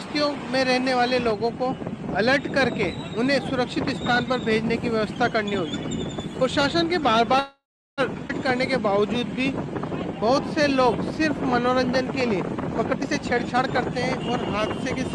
बस्तियों में रहने वाले लोगों को अलर्ट करके उन्हें सुरक्षित स्थान पर भेजने की व्यवस्था करनी होगी प्रशासन के बार बार अलर्ट करने के बावजूद भी बहुत से लोग सिर्फ मनोरंजन के लिए प्रकृति से छेड़छाड़ करते हैं और हादसे के